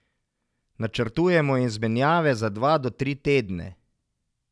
Načrtujemo izmenjave za dva do tri tedne.